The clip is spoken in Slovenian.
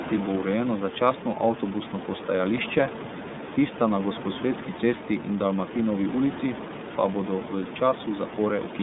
bo urejeno začasno avtobusno postajališče, tista na Gosposvetski cesti in Dalmatinovi ulici pa bodo v času zapore